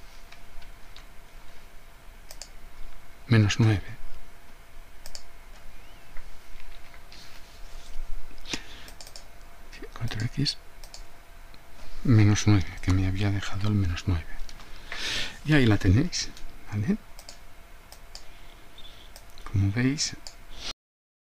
menos 9. menos 9, que me había dejado el menos 9. Y ahí la tenéis, Como veis,